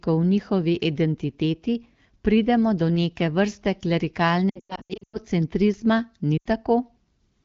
v njihovi identiteti, pridemo do neke vrste klerikalnega egocentrizma, ni tako?